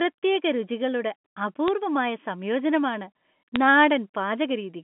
പ്രത്യേക രുചികളുടെ അപൂർവമായ സംയോജനമാണ് നാടൻ പാചകരീതികൾ